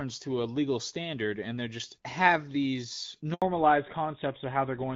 to a legal standard. And they just have these normalized concepts of how they're going